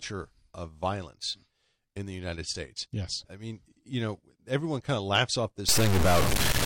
culture of violence in the United States. Yes. I mean, you know, everyone kind of laughs off this thing about,